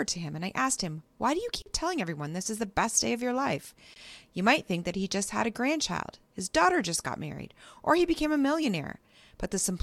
to him and I asked him, Why do you keep telling everyone this is the best day of your life? You might think that he just had a grandchild, his daughter just got married, or he became a millionaire. But the